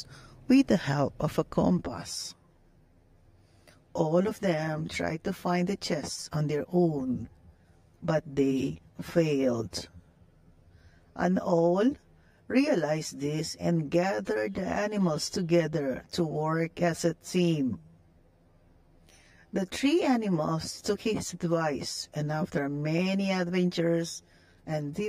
with the help of a compass. All of them tried to find the chest on their own, but they failed. An owl realized this and gathered the animals together to work as a team. The three animals took his advice, and after many adventures and